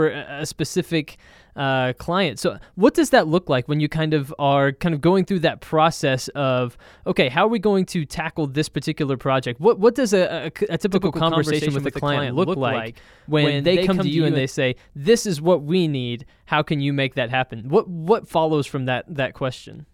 a specific uh, client. So, what does that look like when you kind of are kind of going through that process of okay, how are we going to tackle this particular project? What what does a, a, a typical conversation with a client look like when they come to you and they say, "This is what we need. How can you make that happen?" What what follows from that that question?